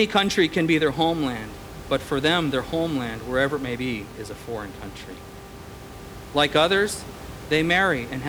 country can be their homeland, but for them, their homeland, wherever it may be, is a foreign country. Like others, they marry and